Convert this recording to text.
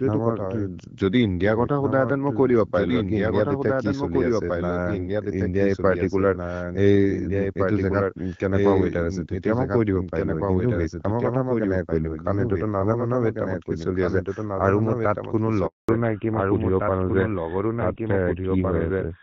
एतु कोथ ओइम्, कि विएत्नमोद्। जोदि इन्दिअ कोथ होद अतन्, म कोरिब पैलुअ। कि इन्दिअ देत कि सोलि असे, न इन्दिअ ये पर्तिचुलर्, एतु जेख केनक वेअथेर् असे, देत म कोरिब पैलुअ। गिन्जु विएत्नमोद् कोथ म केनक कोरिम्। कौन् हेतु तो न जनु न विएत्नमोद् कि सोलि असे। अरु मोइ तत् कुनु लगरु नै कि म हुधि होपनो जे, तत् ते कि होइ असे।